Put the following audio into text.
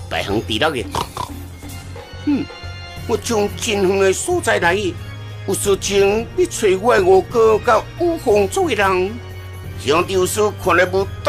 排行第六个。嗯，我从真远的所在来，有事情要找我五哥甲五凤做的人。乡里叔看来不